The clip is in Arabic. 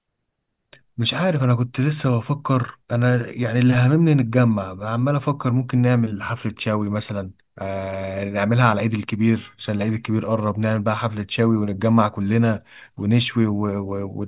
مش عارف انا كنت لسه بفكر انا يعني اللي هممني نتجمع عمال افكر ممكن نعمل حفلة شاوي مثلا آه نعملها على العيد الكبير عشان العيد الكبير قرب نعمل بقى حفلة شاوي ونتجمع كلنا ونشوي و... و... ون-